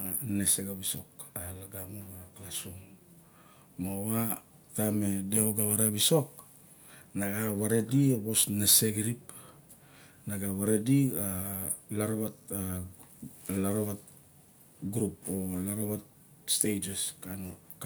nenese xa vusok lagamo xa klasrum, moxa wa taim e. Deo ga vare a visok, na xa vare di a vos nenese xirip. Na ga vore diu xa larawat, larawat grup o larawat status.